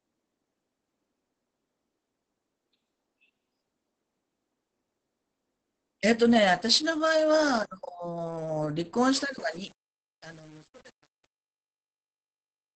えっとね、私の場合は、あの離婚したのがに、あの、息子たちが3歳と2歳の時だ